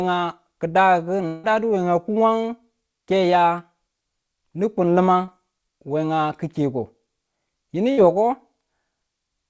Wenga kidaku dadu wengan kumong, ke ya nu kun limang wenga kike ko yinu yoko